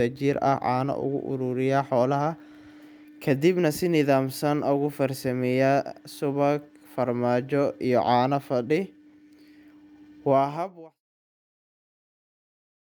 wadajir ah caano uga ururiya xoolaha, kadibna si nidaamsan ogu farsameeya subag, farmaajo, iyo caano fadhi. Waa hab wax soo saar iyo horumar dhaqaale